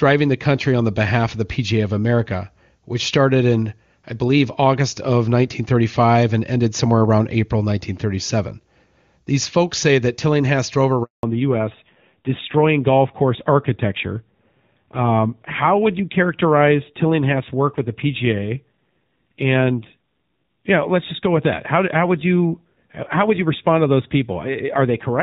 driving the country on the behalf of the PGA of America, which started in, I believe, August of 1935 and ended somewhere around April 1937. These folks say that Tillinghast drove around the U.S. destroying golf course architecture. Um, how would you characterize Tillinghast's work with the PGA? And yeah, let's just go with that. How, how would you how would you respond to those people? Are they